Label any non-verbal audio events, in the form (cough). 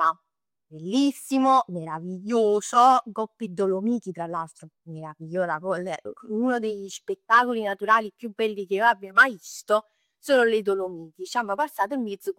Bellissimo, meraviglioso, ngopp 'e Dolomiti, che. (hesitation) Uno degli spettacoli naturali più belli che io abbia mai visto, sono le Dolomiti. C'amma passat miezz cu